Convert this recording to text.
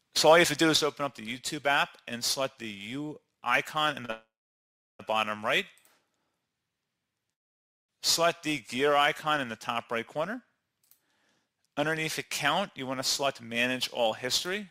So all you have to do is open up the YouTube app and select the U icon in the bottom right. Select the gear icon in the top right corner Underneath Account, you want to select Manage All History. Select the